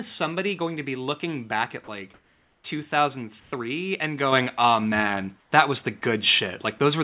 somebody going to be looking back at like 2003 and going, "Oh man, that was the good shit. Like those were